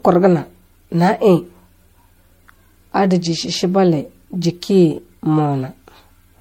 kurgena na'a a daeji sheshiba jike mu na.